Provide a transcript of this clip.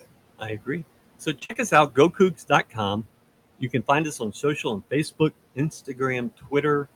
I agree. So check us out, gocoogs.com. You can find us on social and Facebook, Instagram, Twitter,